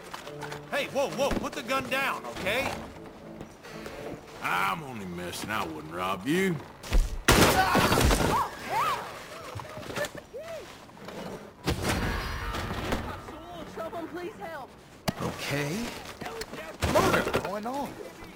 Hey, whoa, whoa, put the gun down, okay? I'm only messing. I wouldn't rob you. Okay. Murder going on.